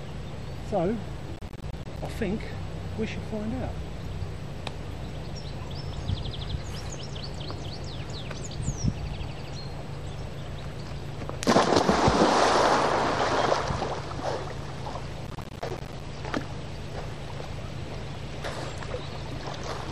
So I think we should find out.